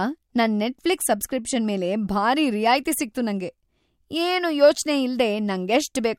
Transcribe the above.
ನನ್ Netflix subscription ಮೇಲೆ ಭಾರೀ ರಿಯಾಯ್ತಿ ಸಿಕ್ತು ನಂಗೆ. ಏನೂ ಯೋಚ್ನೆ ಇಲ್ಲೇ ನಂಗೆಷ್ಟ್‌ ಬೇಕೋ